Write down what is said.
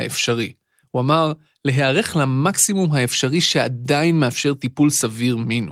האפשרי, הוא אמר להיערך למקסימום האפשרי שעדיין מאפשר טיפול סביר מינוס.